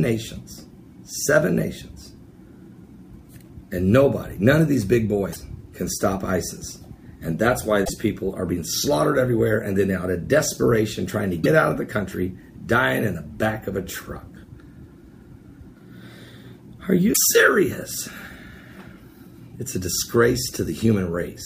nations. Seven nations. And nobody, none of these big boys can stop ISIS. And that's why these people are being slaughtered everywhere and then out of desperation trying to get out of the country, dying in the back of a truck. Are you serious? It's a disgrace to the human race.